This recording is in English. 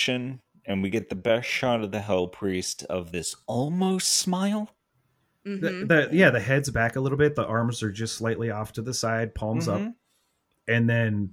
and we get the best shot of the Hell Priest of this almost smile. Mm-hmm. The, the, yeah, the head's back a little bit. The arms are just slightly off to the side, palms mm-hmm. up, and then